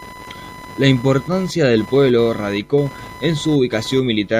La importancia del pueblo radicó en su ubicación militar